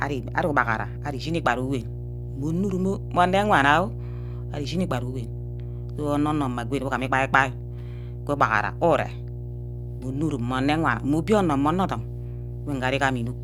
ari ubaghara ari sjhin gba nne uwem, mme unurum oh, mme ene wana ojh arishi gba nne uwem. so onor mma gwoni wi igam igbai-bai ku ubaghara ure dunurume, mme enewana, mme obionor, mme odum mme-nge ari igam inuck